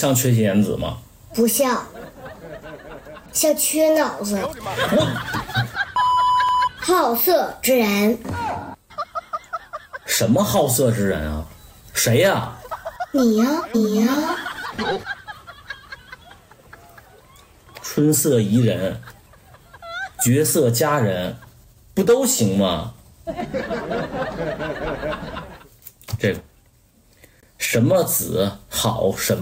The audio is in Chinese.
像缺心眼子吗？不像，像缺脑子。好色之人，什么好色之人啊？谁呀？你呀，你呀。春色宜人，绝色佳人，不都行吗？这个什么子？好什